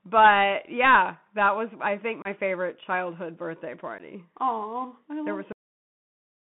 But yeah, that was, I think, my favorite childhood birthday party. Oh, there were some fun ones though.